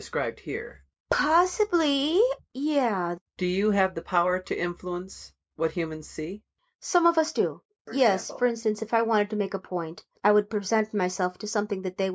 described here. Possibly, yeah. Do you have the power to influence what humans see? Some of us do. For yes, example. for instance, if I wanted to make a point, I would present myself to something that they